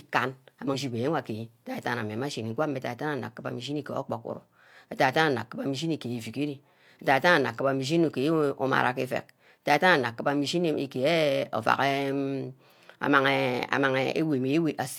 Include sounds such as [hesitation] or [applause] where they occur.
ican, amang ishibi wor agee edan-dan ameh mmeh ashini adan-dan onor akimebah ashini ke agbor wor, asan dan onor akimebeh ishini agaer evuhare ede-dan onor akuma ishini gaer umara ke everk, adan-dan onor akima ishini gaer ovack [hesitation] amanf, amang ewemi asay